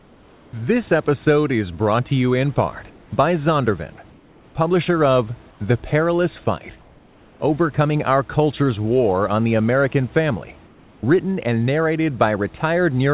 This episode is brought to you in part by Zondervan, publisher of The Perilous Fight Overcoming Our Culture's War on the American Family, written and narrated by retired